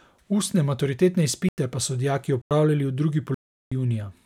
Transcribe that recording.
Ustne maturitetne izpite pa so dijaki opravljali v drugi junija.